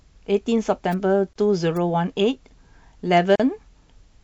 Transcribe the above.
eighteen September two zero one eight eleven